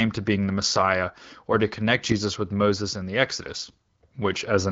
to being the Messiah or to connect Jesus with Moses and the Exodus, which, as an